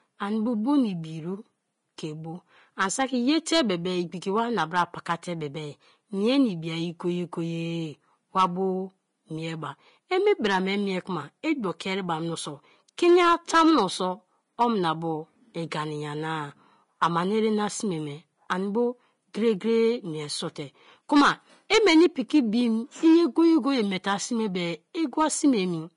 ani bu bu na ibi ru ke bo an saki ye te be be igbiki wana pakate be be ye na ibi-a go-go-ye-e wa bo mieba; i me bra me mie kma i doki ereba miniso kini-nyana tamuno so omna bu ngani nyana-a ama na ere na sme me ani bo gre-gre-ye mie so te, kuma i meni piki bim iye go-go-ye miete a sime bee igwa sime emi.